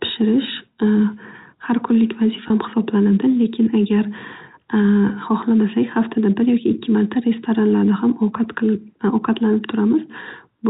pishirish har kunlik vazifam hisoblanadi. Lekin agar hohlamasak haftada bir yoki ikki marta restaranlarda ham ovqatlanib turamiz.